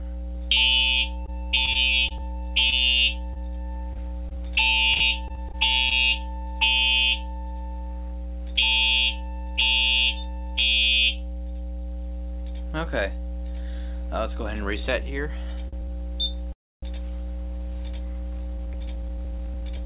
Okay. Uh, let's go ahead and reset here.